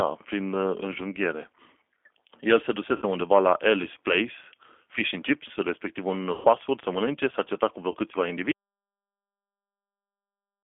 prin uh, înjunghiere. El se dusese undeva la Ellis Place, fish and chips, respectiv un fast food, să mănânce, s-a certat cu vreo câțiva indivizi,